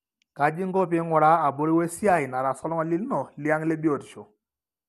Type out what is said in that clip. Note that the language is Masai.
kaji ingoo pingura abori we siai nataasa oltungani lino liang lebiotisho?